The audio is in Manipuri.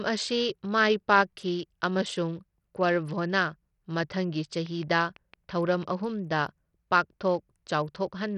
ꯑꯁꯤ ꯃꯥꯏ ꯄꯥꯛꯈꯤ ꯑꯃꯁꯨꯡ ꯀ꯭ꯋꯔꯚꯣꯅ ꯃꯊꯪꯒꯤ ꯆꯍꯤꯗ ꯊꯧꯔꯝ ꯑꯍꯨꯝꯗ ꯄꯥꯛꯊꯣꯛ ꯆꯥꯎꯊꯣꯛꯍꯟꯅꯕ